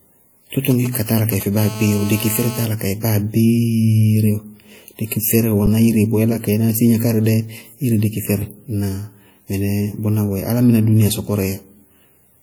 tʋtʋŋɛ káta yála ka yɛ báa fɛ báa abéeré, lekifɛrɛ táa yála ka yɛ báa abéeré bɔɔ. Lekifɛrɛ wɛná ire bʋʋ yála ka yɛná siŋákáridɛ, ire lekifɛrɛ. Ŋnáa? Mɩnɛɛ bʋná wɛɛ. Álámɩná dúúnia sɔkɔrɛɛ dzɛ.